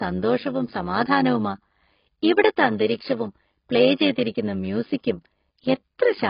സന്തോഷവും സമാധാനവുമാ ,ഇവിടത്തെ അന്തരീക്ഷവും പ്ലേ ചെയ്തിരിക്കുന്ന മ്യൂസികും എത്ര